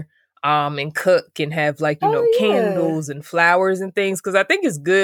um and cook and have like, you oh, know, yeah. candles and flowers and things cuz I think it's good